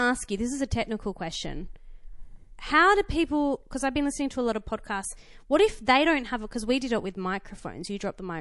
ask you? This is a technical question. How do people? Because I've been listening to a lot of podcasts. What if they don't have it? Because we did it with microphones. You dropped the